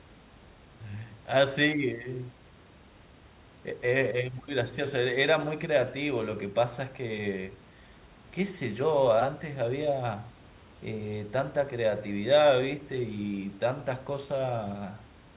Ah, sí, eh, eh, eh, es muy gracioso, era era muy creativo, lo que pasa es que, qué sé yo, antes había eh, tanta creatividad, ¿viste? Y tantas cosas